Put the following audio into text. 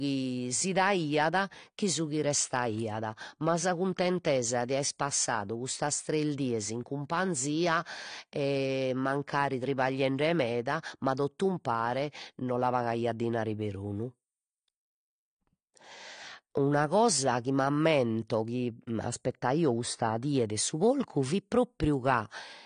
chi si daiat chi su chi restaiat, ma sa cuntentesa de aer passadu custas tres dies in cumpanzia mancari tribagliende meda, ma tot'umpare non la pagaiat dinari perunu. Una cosa chi m'ammento chi aspettaio custa die de su porcu fit propriu ca